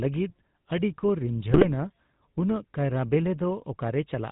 ᱞᱟᱜᱤᱛ ᱟ.ᱰᱤ ᱠᱚ ᱨᱤᱢᱡᱷᱟ.ᱣ ᱮᱱᱟ᱾ᱩᱱᱟᱹᱜ ᱠᱟᱭᱨᱟ ᱵᱮᱞᱮ ᱫᱚ ᱚᱠᱟᱨᱮ ᱪᱟᱞᱟᱜ